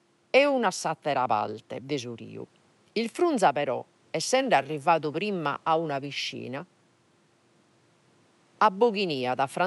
e unu a s'attera parte de su riu. Isfrunza però, essende arrividu prima a una pischina, abboghiaiat a